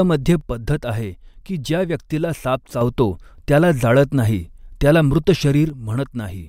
भारतामध्ये पद्धत आहे कि ज्या व्यक्तिला साप चावतो त्याला जाळत नाही त्याला मृत शरीर म्हणत ऩाही.